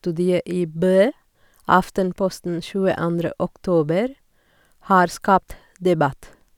i Bø (Aftenposten 22. oktober) har skapt debatt.